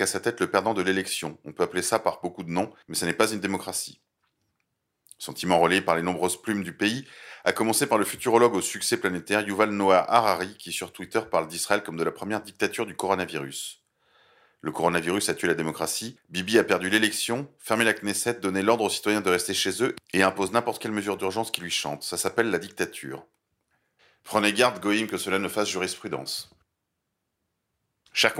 à sa tête le perdant de l'élection. On peut appeler ça par beaucoup de noms, mais ce n'est pas une démocratie. Sentiment relayé par les nombreuses plumes du pays, a commencé par le futurologue au succès planétaire Yuval Noah Harari, qui sur Twitter parle d'Israël comme de la première dictature du coronavirus. Le coronavirus a tué la démocratie, Bibi a perdu l'élection, fermé la Knesset, donné l'ordre aux citoyens de rester chez eux et impose n'importe quelle mesure d'urgence qui lui chante. Ça s'appelle la dictature. Prenez garde, Goïm, que cela ne fasse jurisprudence. Chers